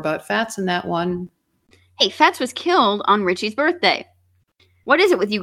about Fats in that one. Hey, Fats was killed on Richie's birthday. What is it with you